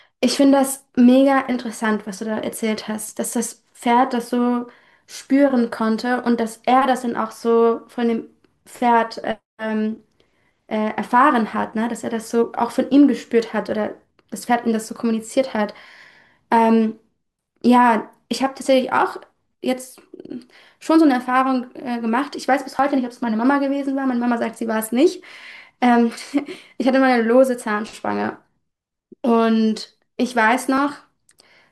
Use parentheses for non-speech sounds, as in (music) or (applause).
Ich finde das mega interessant, was du da erzählt hast, dass das Pferd das so spüren konnte und dass er das dann auch so von dem Pferd äh, ähm, äh, erfahren hat, ne? Dass er das so auch von ihm gespürt hat oder das Pferd ihm das so kommuniziert hat. Ähm, ja, ich habe tatsächlich auch jetzt schon so eine Erfahrung äh, gemacht. Ich weiß bis heute nicht, ob es meine Mama gewesen war. Meine Mama sagt, sie war es nicht. Ähm, (laughs) ich hatte mal eine lose Zahnspange Und ich weiß noch,